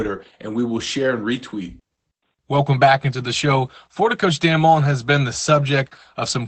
Twitter, and we will share and retweet. Welcome back into the show. Florida coach Dan Mullen has been the subject of some